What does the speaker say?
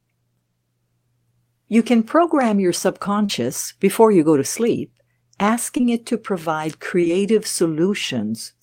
You can program your subconscious before you go to sleep asking it to provide creative solutions